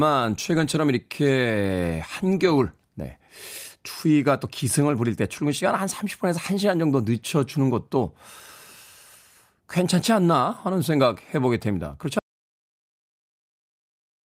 최근처럼 이렇게 한겨울, 네. 추위가 또 기승을 부릴 때 출근 시간 한 30분에서 1시간 정도 늦춰주는 것도 괜찮지 않나 하는 생각 해보게 됩니다. 그렇지